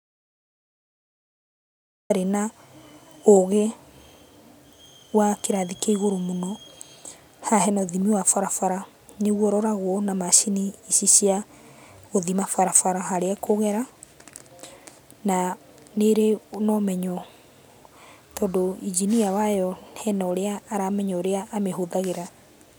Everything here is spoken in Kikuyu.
hatarĩ na ũgĩ wa kĩrathi kĩa igũrũ mũno. Haha hena ũthimi wa barabara nĩguo ũroragwo na macini ici cia gũthima barabara harĩa ĩkũgera, na nĩrĩ na ũmenyo, tondũ engineer wayo hena ũrĩa aramenya ũrĩa amĩhũthagĩra.